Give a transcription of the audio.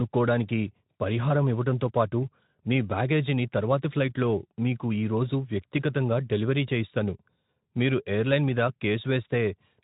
కొనుక్కోడానికి పరిహారం ఇవ్వటంతో పాటు మీ బ్యాగేజీని తర్వాతి ఫ్లైట్లో మీకు ఈరోజు వ్యక్తిగతంగా డెలివరీ చేయిస్తాను. మీరు ఎయిర్లైన్ మీద కేసు వేస్తే,